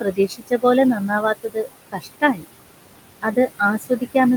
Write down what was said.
പ്രതീക്ഷിച്ചപോലെ നന്നാവാത്തത് കഷ്ടായി. അത് ആസ്വദിക്കാമെന്ന്